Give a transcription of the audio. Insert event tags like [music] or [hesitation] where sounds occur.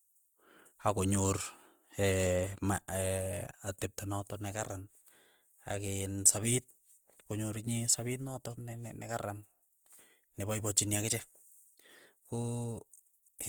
akonyoor [hesitation] ma [hesitation] atepto notok nekaran ak in sapet konyor inye sapeet notok ne- ne nekaraan, nepiapachini akichek, ko